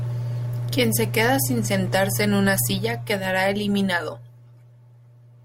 Quien se queda sin sentarse en una silla quedará eliminado.